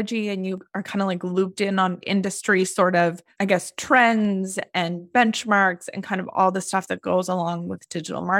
and you are kind of like looped in on industry sort of, I guess, trends and benchmarks and kind of all the stuff that goes along with digital